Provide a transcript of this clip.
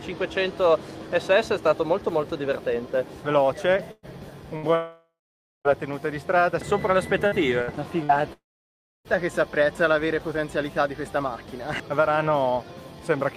500 SS è stato molto molto divertente. Veloce, un buon bella tenuta di strada. Sopra le aspettative. Una figata. pista che si apprezza la vera potenzialità di questa macchina. A Varano sembra che